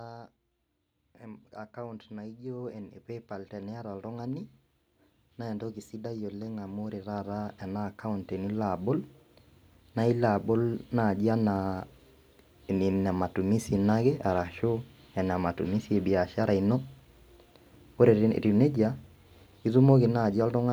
account naijio ene paypal teniata oltung'ani nentoki sidai oleng amu ore taata ena account tenilo abol nailo abol naaji anaa ine matumisi ino ake arashu ene matumisi e biashara ino ore etiu nejia itumoki naaji oltung'ani